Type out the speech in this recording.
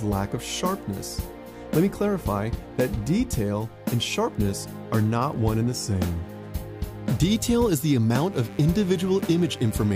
lack of sharpness. Let me clarify that detail and sharpness are not one and the same. Detail is the amount of individual image information